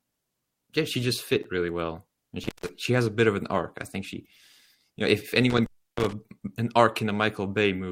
yeah, she just fit really well, and she has a bit of an arc. I think she, you know, if anyone a an arc in a Michael Bay movie,